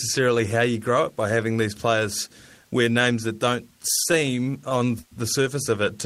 necessarily how you grow it by having these players wear names that don't seem on the surface of it